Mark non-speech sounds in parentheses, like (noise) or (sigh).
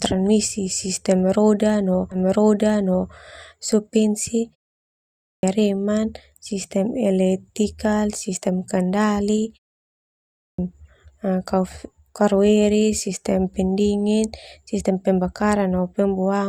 tranmisi, sistem roda no supensi, pengiriman, sistem elektikal, sistem kendali, (unintelligible) sistem pendingin, sistem pembakaran no pembuangan,